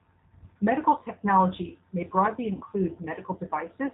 Medical technology may broadly include medical devices,